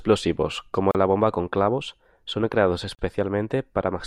explosivos, como la bomba con clavos, son creados especialmente para